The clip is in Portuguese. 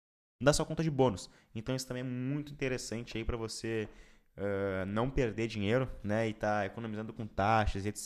da sua conta de bônus. Então isso também é muito interessante aí para você uh, não perder dinheiro, né? E tá economizando com taxas e